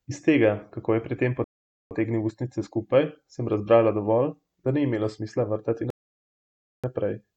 Iz tega, kako je pri tem potegnil ustnice skupaj, sem razbrala dovolj, da ni imelo smisla vrtati naprej.